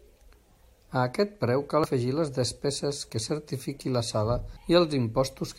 A aquest preu cal afegir les despeses que certifiqui la sala i els impostos